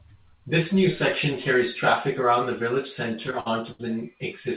This new section carries traffic around the village centre onto the existing